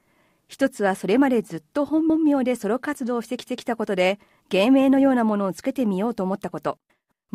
一つはそれまでずっと本名でソロ活動をしてきたことで芸名のようなものをつけてみようと思ったこと